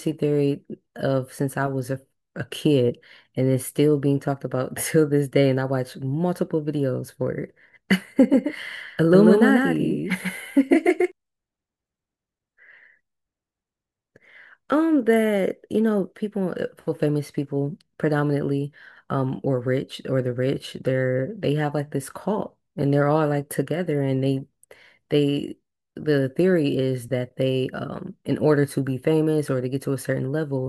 theory of since I was a, a kid, and it's still being talked about till this day, and I watch multiple videos for it. Illuminati. Um, that, you know, people, well, famous people predominantly, um, or rich or the rich, they're, they have like this cult and they're all like together and they, they, the theory is that they, um, in order to be famous or to get to a certain level,